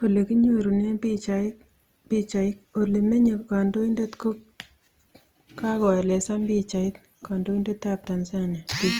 Ole kokinyorune pichaik, ole menye kandoindet ko kagoelezan pichait, kandoindet ap Tnanzania, Dk